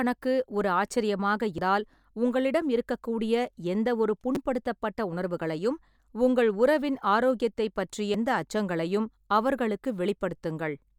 கணக்கு ஒரு ஆச்சரியமாக இருந்தால், உங்களிடம் இருக்கக்கூடிய எந்தவொரு புண்படுத்தப்பட்ட உணர்வுகளையும், உங்கள் உறவின் ஆரோக்கியத்தைப் பற்றிய எந்த அச்சங்களையும் அவர்களுக்கு வெளிப்படுத்துங்கள்.